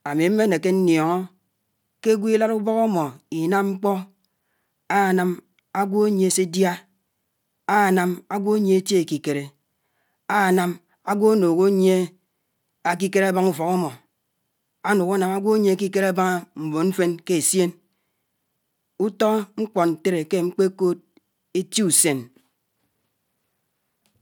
ámì mménéké ñníóñó kégwò ílád ùbók ámmó ínám mkpó ánám ágwò ánùhó ányié ákíkéré ábáñá ùfók ámmó ánùñ, ánám ágwò ányié ékíkěré ábáñá mbèn mfén k’éssién, ùtó mkpó ñtéré kémkpé kòòd étíùsén.